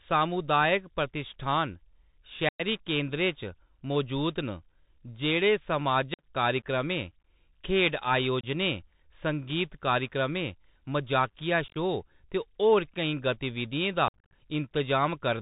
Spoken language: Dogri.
सामुदायक प्रतिश्ठान शैह्‌‌‌री केंदरें च मजूद न जेह्‌‌ड़े समाजक कार्यक्रमें, खेढ आयोजनें, संगीत कार्यक्रमें, मजाकिया शोऽ ते होर केईं गतिविधिएं दा इंतजाम